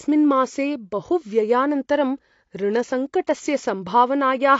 अस्मिन् मासे बहुव्ययानन्तरम् ऋणसङ्कटस्य सम्भावनायाः